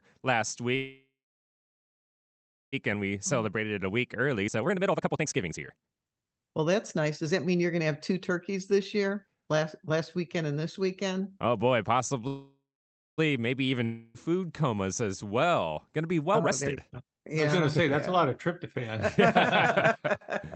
last week, and we hmm. celebrated it a week early, so we're in the middle of a couple Thanksgivings here. Well, that's nice. Does that mean you're going to have two turkeys this year? Last last weekend and this weekend? Oh boy, possibly, maybe even food comas as well. Going to be well oh, rested. Yeah. I was going to say that's yeah. a lot of tryptophan.